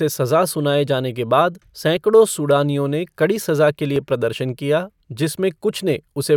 सज़ा सुनाए जाने के बाद, सैकड़ों सूडानियों ने कड़ी सज़ा के लिए प्रदर्शन किया, जिसमें कुछ ने उसे